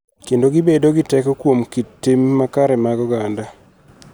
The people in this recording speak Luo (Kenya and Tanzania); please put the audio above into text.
Kendo gibedo gi teko kuom kit tim makare mag oganda.